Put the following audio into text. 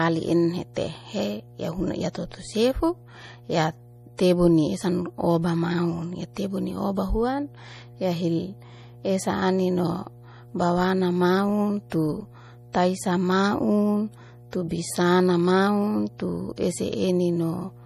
enhetehe ya huna ya toto sefu, yak tebuni esan oba maun itebuni oba huan yahi esa anino bawana maun tu taisa maun tu bisana maun tu ese enenino.